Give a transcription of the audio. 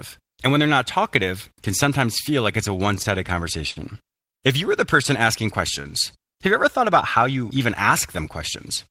and when they're not talkative, can sometimes feel like it's a one sided conversation. If you were the person asking questions, have you ever thought about how you even ask them questions?